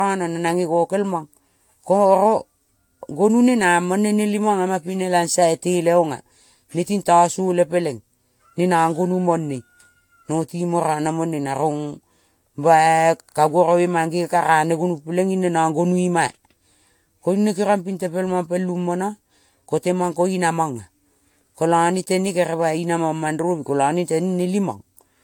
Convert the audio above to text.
borana nange gokel ma ko oro gonu ne namong ne neling mong ama pine nelangso iteleong-a. Ne tin tasole peleng ne nang gonu mone noti borana mone na rong bai ka guorome mangene ka rane gonu peleng ing ne nang gonu ima-a. Koiung ne keriong ping tepel ma el umbona-a. Ko temong ko inamang-e. Kolo ne tene kere bai inamang mandrovi kola neteng neli ma-koiung